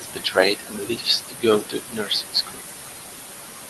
betrayed and leaves to go to nursing school.